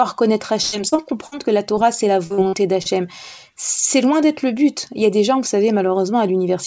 connaître Hachem, sans comprendre que la Torah c'est la volonté d'Hachem. C'est loin d'être le but. Il y a des gens, vous savez, malheureusement, à l'université